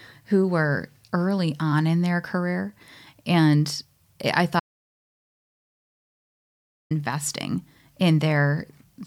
who were early on in their career. And I thought investing in their